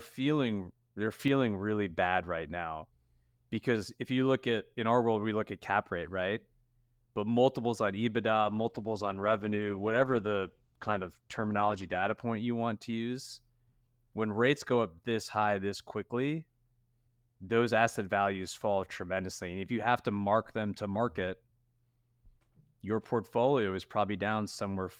feeling they're feeling really bad right now because if you look at in our world we look at cap rate right but multiples on ebitda multiples on revenue whatever the kind of terminology data point you want to use when rates go up this high this quickly those asset values fall tremendously and if you have to mark them to market your portfolio is probably down somewhere